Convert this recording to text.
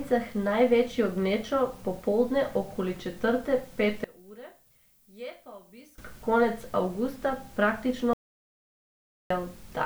največjo gnečo popoldne okoli četrte, pete ure, je pa obisk konec avgusta praktično cel